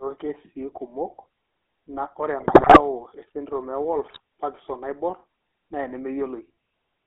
toorkesii kumok, ore enayau esindirom eWolff Parkinson Naibor naa enemeyioloi.